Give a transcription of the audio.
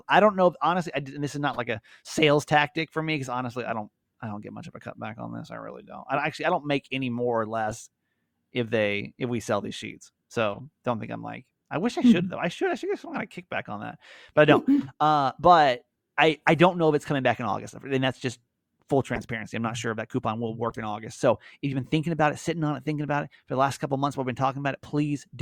I don't know honestly I, this is not like a sales tactic for me because honestly I don't I don't get much of a cutback on this. I really don't. I actually I don't make any more or less if they if we sell these sheets. So don't think I'm like I wish I hmm. should though. I should. I should get some kind of kickback on that, but I don't. uh, but I I don't know if it's coming back in August. And that's just full transparency, I'm not sure if that coupon will work in August. So if you've been thinking about it, sitting on it, thinking about it for the last couple months we've been talking about it, please